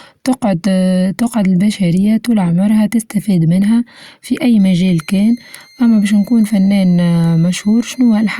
تقعد آآ تقعد البشرية طول عمرها تستفيد منها في أي مچال كان، أما باش نكون فنان آآ مشهور شنو هالحاچة